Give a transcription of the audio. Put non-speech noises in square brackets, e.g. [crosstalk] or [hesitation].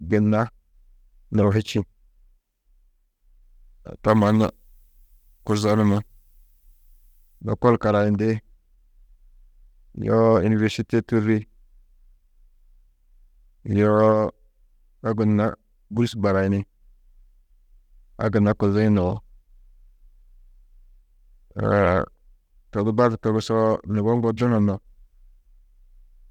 gunna nuro hi čî. To mannu kuzo numa lokol karayindi, yoo ûniversite tûrri, yoo to gunna gûrs barayini, a gunna kuzi-ĩ nuũ. [hesitation] to di baddu togusoo, nubo ŋgo dunono.